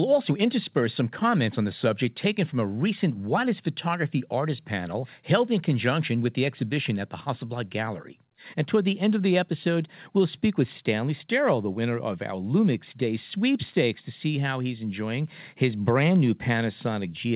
also intersperse some comments on the subject taken from a recent What is Photography artist panel held in conjunction with the exhibition at the Hasselblad Gallery. And toward the end of the episode, we'll speak with Stanley Sterrell, the winner of our Lumix Day sweepstakes, to see how he's enjoying his brand new Panasonic